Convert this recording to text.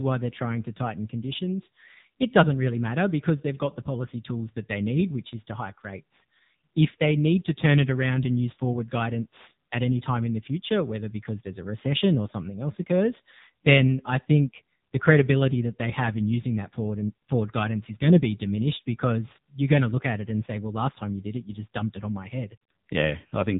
while they're trying to tighten conditions, it doesn't really matter because they've got the policy tools that they need, which is to hike rates. If they need to turn it around and use forward guidance at any time in the future, whether because there's a recession or something else occurs, then I think the credibility that they have in using that forward and forward guidance is going to be diminished because you're going to look at it and say, well, last time you did it, you just dumped it on my head. Yeah, I think